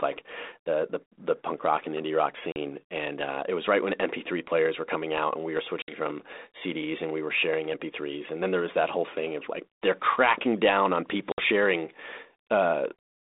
like the, the, the punk rock and indie rock scene. And uh, it was right when MP3 players were coming out and we were switching from CDs and we were sharing MP3s. And then there was that whole thing of like, they're cracking down on people sharing uh,